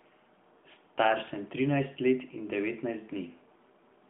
Star sem trinajst let in devetnajst dni.